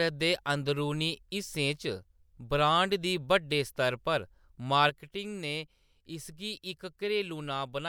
दे अंदरूनी हिस्सें च ब्रांड दी बड्डे स्तर उप्पर मार्केटिंग ने इसगी इक घरेलू नांऽ